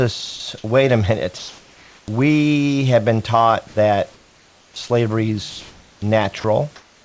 a wait a minute. We have been taught that slavery's natural,